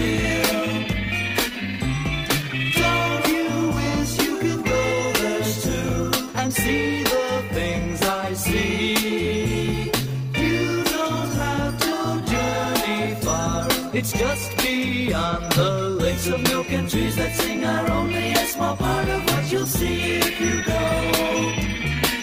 conceal. see the things I see. You don't have to journey far. It's just beyond the lakes of milk and trees that sing are only a small part of what you'll see if you go.